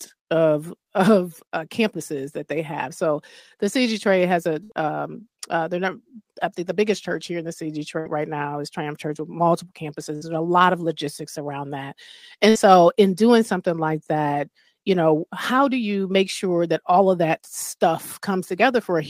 of of uh, campuses that they have. So the city of Detroit has a um uh, they're not I think the biggest church here in the city Detroit right now is Triumph Church with multiple campuses. There's a lot of logistics around that. And so in doing something like that, you know how do you make sure that all of that stuff comes together for a